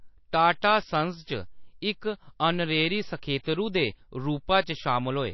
Tata Sons च इक honorary सखेत्तरू दे रूपा च शामल होए।